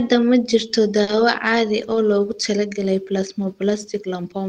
Hadda ma jirto daawayn caadi ah oo loogu talagalay plasmablastic lymphoma.